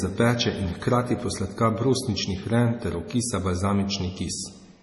zapeče in hkrati posladka brusnični hren ter okisa balzamični kis.